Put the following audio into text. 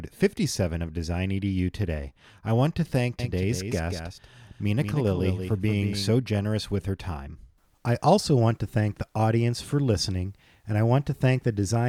57 of Design EDU Today. I want to thank today's guest, Mina Khalili, for being so generous with her time. I also want to thank the audience for listening and I want to thank the Design